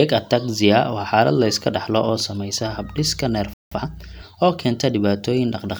ataxia waa xaalad la iska dhaxlo oo saamaysa habdhiska neerfaha oo keenta dhibaatooyin